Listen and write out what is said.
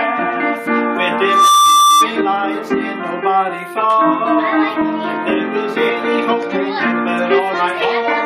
realized nobody there was any hope to but all